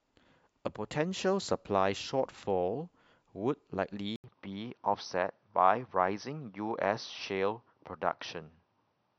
A potential supply shortfall would likely be offset by rising U S shale production